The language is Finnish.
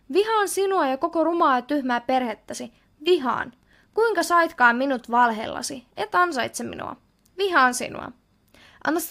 Vihaan sinua ja koko rumaa ja tyhmää perhettäsi. Vihaan. Kuinka saitkaan minut valhellasi? Et ansaitse minua. Vihaan sinua.